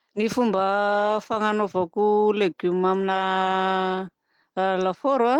Ny fomba fananovako légume amina lafaoro